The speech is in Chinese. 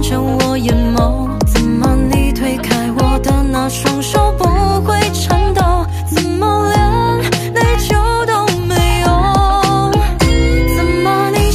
双手。